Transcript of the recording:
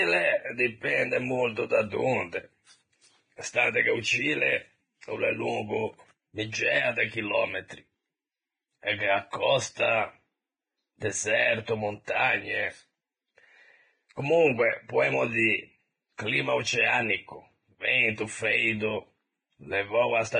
Cile o dipende molto da donde, stante che o Cile o l'é longo miggiæa de chilòmetri, e gh'à còsta, deserto, montagne. Comunque, poemmo dî, climma oceanico, vento, freido, levou a